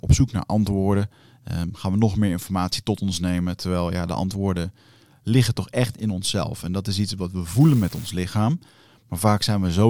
op zoek naar antwoorden. Ehm, gaan we nog meer informatie tot ons nemen. Terwijl ja, de antwoorden liggen toch echt in onszelf. En dat is iets wat we voelen met ons lichaam. Maar vaak zijn we zo